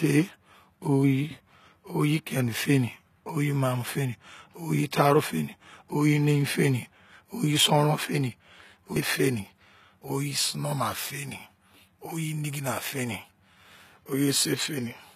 oyi, oyi keni-feni, oyi maamo-feni, oyi taarụ feni, oyi nein-feni, oyi sọnrọn-feni, oyi sindiye-feni, oyi sọnọma-feni, oyi nigina-feni, oyi ise-feni,